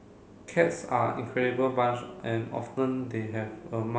cats are incredible bunch and often they have a mind